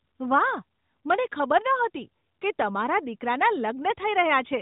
વાહ! મને ખબર નહોતી કે તમારા દીકરાના લગ્ન થઈ રહ્યા છે.